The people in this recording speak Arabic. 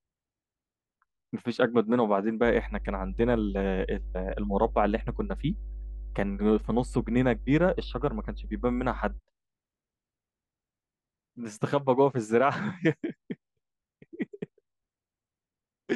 مفيش اجمد منه وبعدين بقى احنا كان عندنا ال- ال- المربع اللي احنا كنا فيه كان في نصه جنينه كبيره الشجر ما كانش بيبان منها حد نستخبى جوه في الزراعه